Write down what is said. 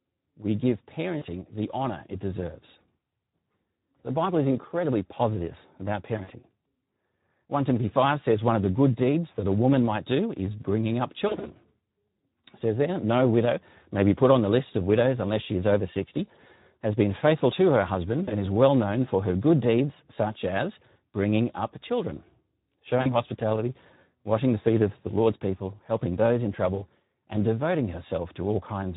We give parenting the honor it deserves. The Bible is incredibly positive about parenting. 1 Timothy 5 says one of the good deeds that a woman might do is bringing up children. It says there, no widow may be put on the list of widows unless she is over 60, has been faithful to her husband and is well known for her good deeds, such as bringing up children, showing hospitality, washing the feet of the Lord's people, helping those in trouble, and devoting herself to all kinds